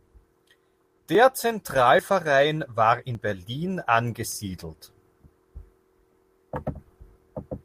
Der Centralverein war in Berlin angesiedelt.